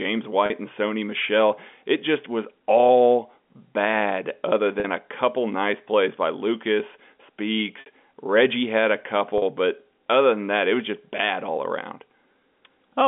James White and Sony Michel. It just was all bad, other than a couple nice plays by Lucas, Speaks, Reggie had a couple, but other than that, it was just bad all around. Oh,